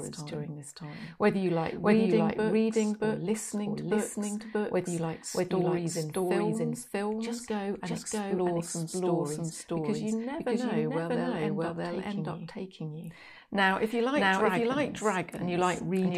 during this time. Whether you like reading books or listening to books, whether you like stories in films, just go and explore some stories because you never know where they'll end up taking you. Now, if you like dragons and you